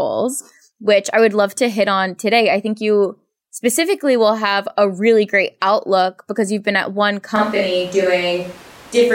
roles, which I would love to hit on today. I think you specifically will have a really great outlook because you've been at one company doing different